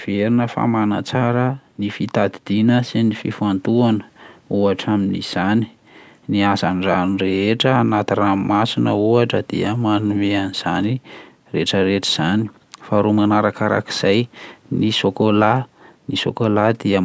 heverina fa manatsara ny fitadidiana sy ny fifantohana, ohatra amin'izany: ny hazan-drano rehetra anaty ranomasina ohatra dia manome an'izany rehetrarehetra zany; faharoa manarakarak'izay ny sôkôla, ny sôkôla dia